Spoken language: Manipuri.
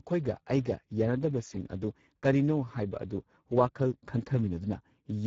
ꯃꯈꯣꯏꯒ ꯑꯩꯒ ꯌꯥꯟꯅꯗꯕꯁꯤꯡ ꯑꯗꯨ ꯀꯔꯤꯅꯣ ꯍꯥꯏꯕ ꯑꯗꯨ ꯋꯥꯈꯜ ꯈꯟꯊꯃꯤꯟꯅꯗꯨꯅ